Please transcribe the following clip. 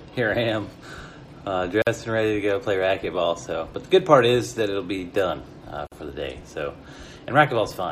here I am uh, dressed and ready to go play racquetball. So, but the good part is that it'll be done uh, for the day. So, and racquetball's fun.